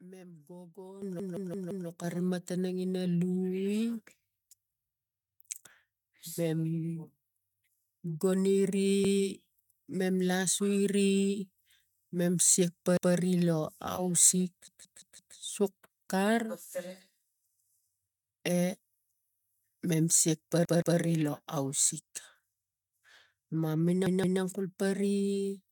mem go go lo karine matana lui mem goniri mem lasuri mem sik pari lo ausik su kar e man sikpari lo ausik maminang kul pari